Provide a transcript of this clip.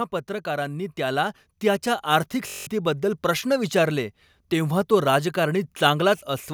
पत्रकारांनी त्याला त्याच्या आर्थिक स्थितीबद्दल प्रश्न विचारले तेव्हा तो राजकारणी चांगलाच अस्वस्थ